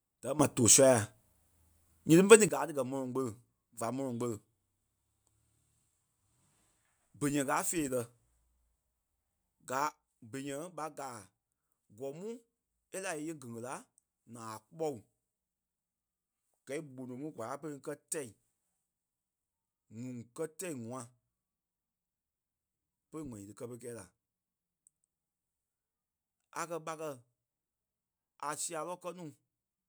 dikɛ ma tóo sɔ́ya nyiti vé ni gaa ti gɛ́ mɔlɔŋ kpele va mɔlɔŋ kpele. Bíûŋ káa feerɛ. Kaa bíûŋ ɓa gaa gɔ̂ŋ mu e lɛ́ɛ zu a lɛ́ɛ gegee la naa a kpɔlu. Gɛ̂i gbono ŋi kwára pere kɛ tɛi, ŋuŋ kɛtɛi ŋ̀ua pe ŋ̀ɔ dí kɛ́ pere kɛɛ la. A kɛ̀ ɓa kɛ̀ a sia lɔɔ kɛ́ núu